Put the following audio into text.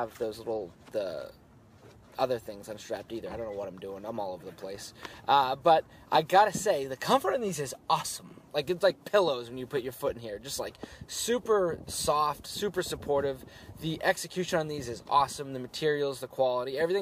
those little, the other things unstrapped either. I don't know what I'm doing. I'm all over the place. Uh, but I gotta say, the comfort in these is awesome. Like it's like pillows when you put your foot in here. Just like super soft, super supportive. The execution on these is awesome. The materials, the quality, everything